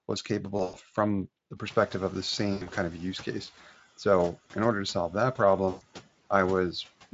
was capable of from the perspective of the same kind of use case. So, in order to solve that problem, I was